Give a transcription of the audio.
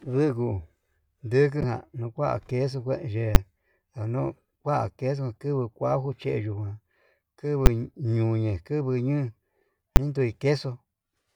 ndenguu, ndenguna no'o kua queso, ndanuu ye'e kua queso kiu kua cheyuu keboi ñuñe, keboi unño'o ndundei queso.